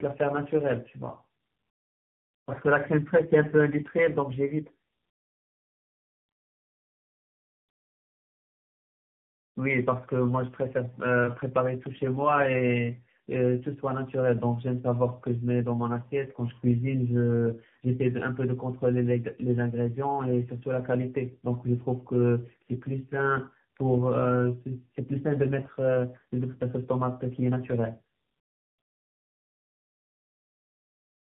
de la faire naturelle, tu vois. Parce que la crème fraîche, c'est un peu industriel, donc j'évite. Oui, parce que moi, je préfère euh, préparer tout chez moi et, et tout soit naturel. Donc, j'aime savoir ce que je mets dans mon assiette. Quand je cuisine, je, j'essaie de, un peu de contrôler les, les ingrédients et surtout la qualité. Donc, je trouve que c'est plus sain pour, euh, c'est c'est plus sain de mettre, euh, de mettre ta sauce tomate qui est naturelle.